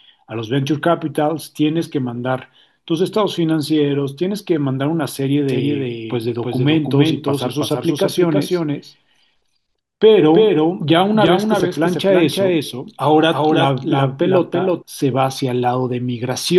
a los venture capitals, tienes que mandar tus estados financieros, tienes que mandar una serie de, pues, de documentos y pasar sus aplicaciones, pero ya una vez que se plancha eso, ahora la, la pelota se va hacia el lado de migración,